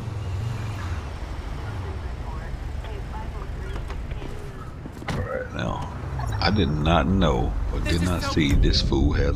I did not know or did not see this fool has